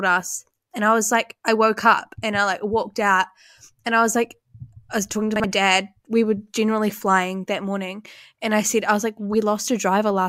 us, and I was like I woke up and I like walked out, and I was like I was talking to my dad. We were generally flying that morning. And I said, I was like, we lost a driver last